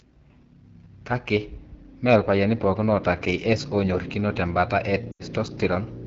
kake, me ilpayiani pooki oata KS onyorokino teembaata e testosterone